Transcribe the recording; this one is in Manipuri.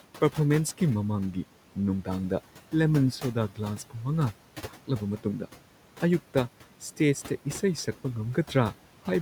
ꯄꯔꯐꯣꯃꯦꯟꯁꯀꯤ ꯃꯃꯥꯡꯒꯤ ꯅꯨꯡꯗꯥꯡꯗ ꯂꯦꯃꯟ ꯁꯣꯗꯥ ꯒ꯭ꯂꯥꯁ ꯵ ꯊꯛꯂꯕ ꯃꯇꯨꯡꯗ ꯑꯌꯨꯛꯇ ꯁ꯭ꯇꯦꯖꯇ ꯏꯁꯩ ꯁꯛꯄ ꯉꯝꯒꯗ꯭ꯔ ꯍꯥꯏꯕꯒꯤ